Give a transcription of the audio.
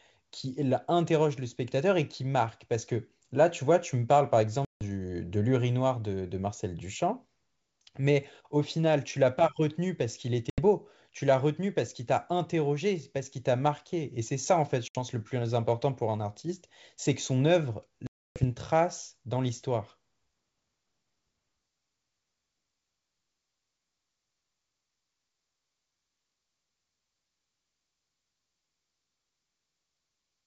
qu'il interroge le spectateur et qui marque. Parce que là, tu vois, tu me parles par exemple du, de l'urinoir de, de Marcel Duchamp, mais au final, tu l'as pas retenu parce qu'il était beau, tu l'as retenu parce qu'il t'a interrogé, parce qu'il t'a marqué. Et c'est ça, en fait, je pense, le plus important pour un artiste, c'est que son œuvre une trace dans l'histoire.